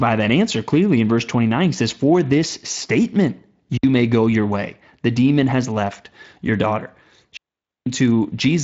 by that answer clearly in verse 29. He says, For this statement, you may go your way. The demon has left your daughter. She to